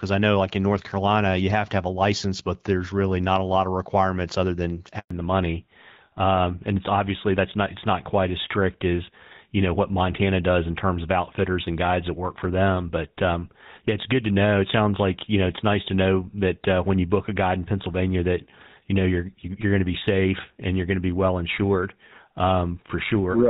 because I know like in North Carolina you have to have a license, but there's really not a lot of requirements other than having the money. Um, and it's obviously that's not it's not quite as strict as you know what Montana does in terms of outfitters and guides that work for them. But um, yeah, it's good to know. It sounds like you know it's nice to know that uh, when you book a guide in Pennsylvania that you know you're you're going to be safe and you're going to be well insured um, for sure.